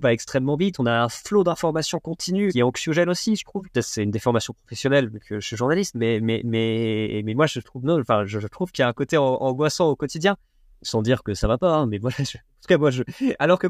va extrêmement vite. On a un flot d'informations continues qui est anxiogène aussi, je trouve. C'est une déformation professionnelle, vu que je suis journaliste, mais, mais, mais, mais moi, je trouve, enfin, je, trouve qu'il y a un côté angoissant au quotidien, sans dire que ça va pas, hein, mais voilà. en tout cas, moi, je... Alors que